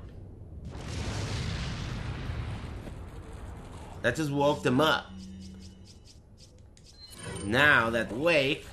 That just woke them up. Now that awake,